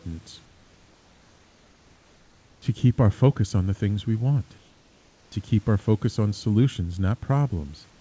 to keep our focus on the things we want, to keep our focus on solutions, not problems,